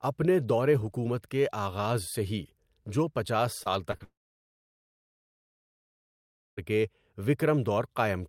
اپنے دور حکومت کے آغاز سے ہی، جو پچاس سال تک کے وکرم دور قائم